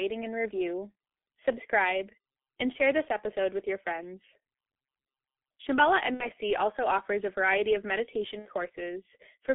rating and review, subscribe, and share this episode with your friends. Shambhala NYC also offers a variety of meditation courses for